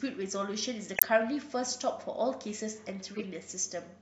resolution is the currently first stop for all cases entering the system